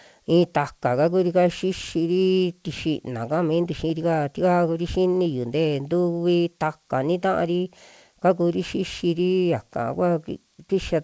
i'i taka kakurika xixirii tixina kamintu xiirika tika kuri xiiniyu ntee tuuvi, taka nii ta'ari kakuri xixiri yakakua ki- kixatari